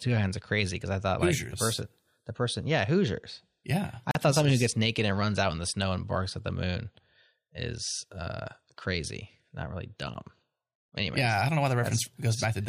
two kinds of crazy because I thought like Hoosiers. the person, the person, yeah, Hoosiers. Yeah, I thought someone who gets naked and runs out in the snow and barks at the moon is uh, crazy, not really dumb. Anyway, yeah, I don't know why the reference goes back to